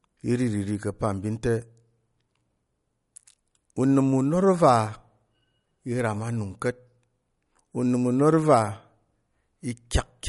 iriri ka̱ pambin te unəm u noro va i ram anung ka̱t, unoro va i kikyak